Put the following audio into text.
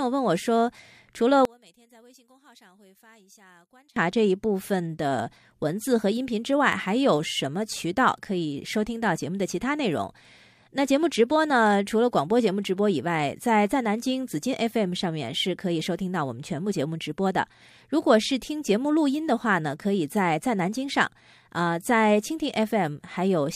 友问我说，除了我每天在微信公号上会发一下观察这一部分的文字和音频之外，还有什么渠道可以收听到节目的其他内容？那节目直播呢？除了广播节目直播以外，在在南京紫金 FM 上面是可以收听到我们全部节目直播的。如果是听节目录音的话呢，可以在在南京上啊，在蜻蜓 FM 还有